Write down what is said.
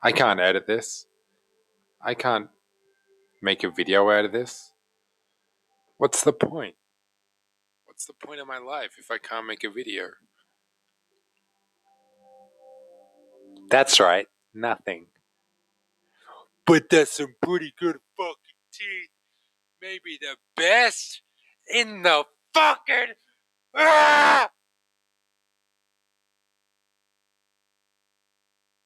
I can't edit this. I can't make a video out of this. What's the point? What's the point of my life if I can't make a video? That's right, nothing. But there's some pretty good fucking teeth. Maybe the best in the fucking. Ah!